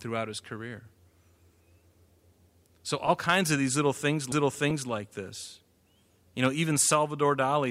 throughout his career. So, all kinds of these little things like this. You know, even Salvador Dali,